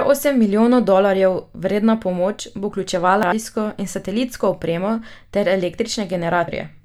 osem milijonov dolarjev vredna pomoč bo vključevala radijsko in satelitsko opremo ter električne generatorje.